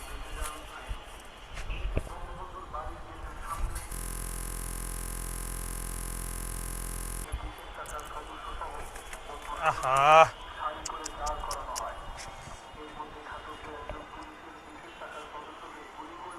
আহা